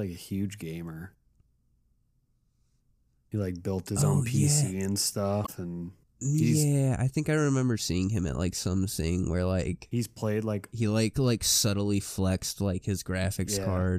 like a huge gamer. He like built his oh, own PC yeah. and stuff and He's, yeah, I think I remember seeing him at like some thing where like he's played like he like like subtly flexed like his graphics yeah. card.